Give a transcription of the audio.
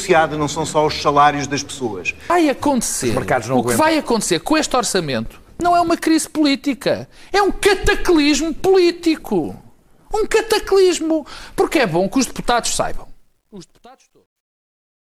renegociada, não são só os salários das pessoas. Vai acontecer. Os mercados não o aguentam. que vai acontecer com este orçamento não é uma crise política, é um cataclismo político. Um cataclismo. Porque é bom que os deputados saibam, os deputados todos,